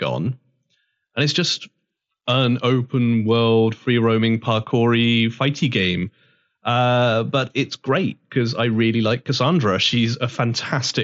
gone. And it's just an open world, free roaming, parkoury, fighty game. Uh, but it's great because I really like Kassandra. She's a fantastic